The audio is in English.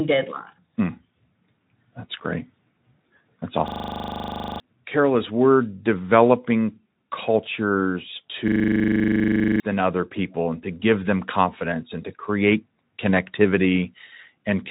deadlines. Hmm. that's great. That's awesome. Carol, as we're developing cultures to in other people and to give them confidence and to create connectivity and